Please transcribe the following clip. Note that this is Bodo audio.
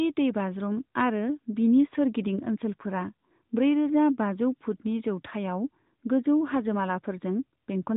दैबाज्रुम आरो बिनि सोरगिदिं ओनसोलफोरा ब्रैरोजा बाजौ फुटनि जौथायाव गोजौ हाजोमालाफोरजों